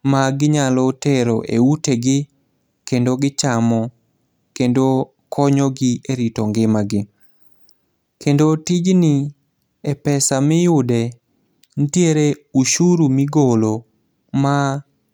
ma ginyalo teroe ute gi kendo gichamo kendo konyogi e rito ngima gi. Kendo tijni e pesa miyude nitiere usuru migolo makonyo